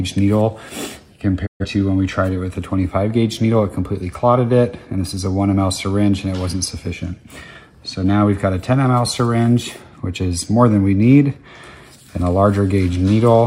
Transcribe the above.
gauge needle compared to when we tried it with a 25 gauge needle, it completely clotted it. And this is a one ml syringe and it wasn't sufficient. So now we've got a 10 ml syringe, which is more than we need and a larger gauge needle.